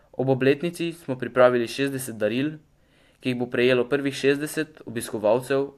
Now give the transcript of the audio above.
Ob obletnici smo pripravili šestdeset daril, ki jih bo prejelo prvih šestdeset obiskovalcev